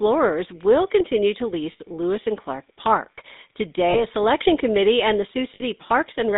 Explorers will continue to lease Lewis and Clark Park. Today, a selection committee and the Sioux City Parks and